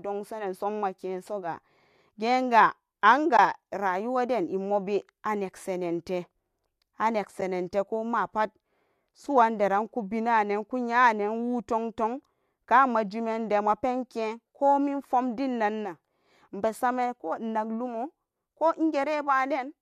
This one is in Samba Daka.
genga a mube aneg sanete pat suwon daran kpenannan ko nyanen te tonton kanmajiman de mapenke kominformdinke nanam embefaran ko, sai dai ban den